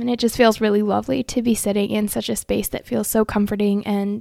and it just feels really lovely to be sitting in such a space that feels so comforting and